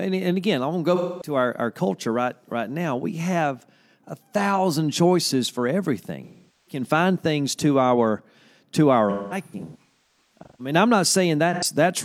and, and again, I want to go our, our culture right, right now. We have a thousand choices for everything. find things to our to our liking. Um, and I'm not saying that's that's